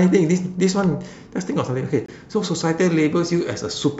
thing this this one just think of something okay so society labels you as a